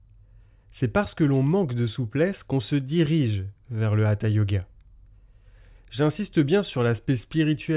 C'est parce que l'on manque de souplesse qu'on se dirige vers le hatha yoga. J'insiste bien sur l'aspect spirituel